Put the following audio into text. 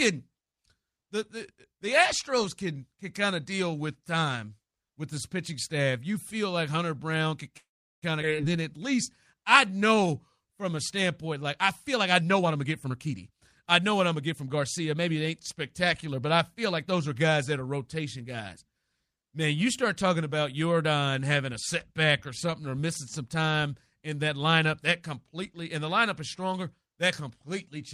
can the the, the Astros can can kind of deal with time with this pitching staff. You feel like Hunter Brown could kind carry, and then at least I know from a standpoint like I feel like I know what I'm gonna get from Urquidy. I know what I'm gonna get from Garcia. Maybe it ain't spectacular, but I feel like those are guys that are rotation guys. Man, you start talking about Jordan having a setback or something or missing some time in that lineup, that completely and the lineup is stronger, that completely